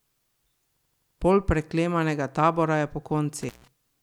Pol preklemanega tabora je pokonci.